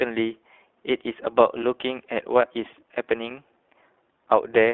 secondly it is about looking at what is happening out there